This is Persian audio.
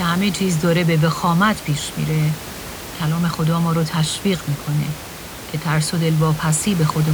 همه چیز داره به وخامت پیش میره کلام خدا ما رو تشویق میکنه که ترس و دلواپسی به خودمون